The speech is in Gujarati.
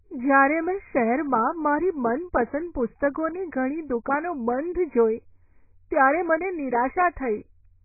જ્યારે મેં શહેરમાં મારી મનપસંદ પુસ્તકોની ઘણી દુકાનો બંધ જોઈ, ત્યારે મને નિરાશા થઈ.